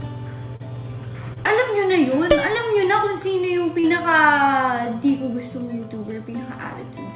Alam nyo na yun. Alam nyo na kung sino yung pinaka... Di ko gustong YouTuber, pinaka-attitude